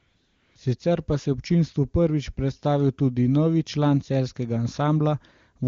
Sicer pa se je občinstvu prvič predstavil tudi novi član celjskega ansambla